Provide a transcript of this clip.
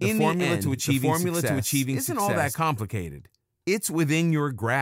In the end, the formula to achieving success isn't all that complicated. It's within your